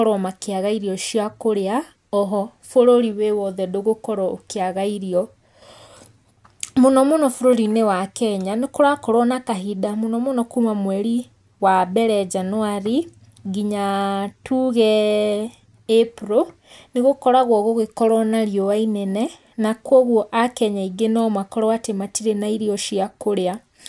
makĩaga irio cia kũrĩa, bũrũri wĩwothe ndũgũkorwo ũkĩaga irio. Mũno mũno bũrũri-inĩ wa Kenya, nĩ kũrakorwo na kahinda mũno mũno kuuma mweri wambere njanuari, ngina tuge April nĩ gũkoragwo gũgĩkorwo na riũwa inene, na kwoguo akenya aingĩ nomakorwo atĩ matirĩ na irio cia kũrĩa,